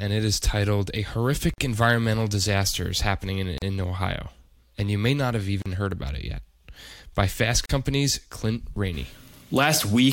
and it is titled A Horrific Environmental Disaster is Happening in, in Ohio. And you may not have even heard about it yet. By Fast Company's Clint Rainey. Last week,